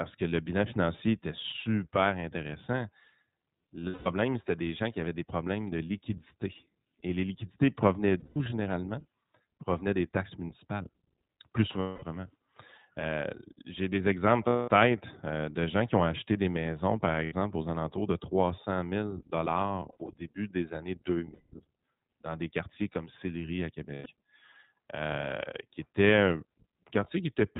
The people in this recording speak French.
parce que le bilan financier était super intéressant. Le problème, c'était des gens qui avaient des problèmes de liquidité. Et les liquidités provenaient d'où généralement? Provenaient des taxes municipales, plus souvent qu'autrement. Euh, j'ai des exemples tête euh, de gens qui ont acheté des maisons, par exemple, aux alentours de 300 000 au début des années 2000, dans des quartiers comme Sillery à Québec, euh, qui était un quartier qui était